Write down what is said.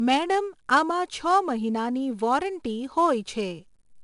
madam આમાં છ મહિનાની વૉરંટી હોય છે